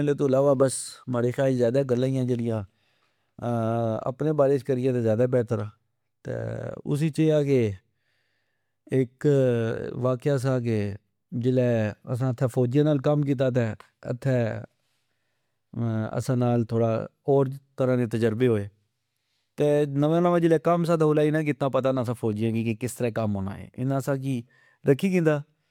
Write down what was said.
میلے تو علاسہ بس ماڑے خیال اچ ذئدہ گلاں یا جیڑیا اپنے بارے اچ کریہ تہ زئدا بہتر آ۔ اس اچ اے آ کہ اک واقیا سا کہ جلہ اسا اتھہ فوجیا نال کم کیتا تہ اتہ اسا نال تھوڑا اور طرع نے تجربے ہوئے۔ تہ نوا نوا جسلہ کم سا تہ الہ انا کی اتنانا پتا سا کہ کسرہ کم ہونا اے ۔انا اسا کی رکھی کندا